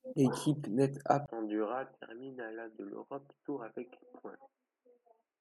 L'équipe NetApp-Endura termine à la de l'Europe Tour avec points.